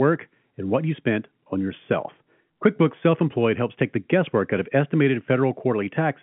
work and what you spent on yourself. QuickBooks Self Employed helps take the guesswork out of estimated federal quarterly taxes.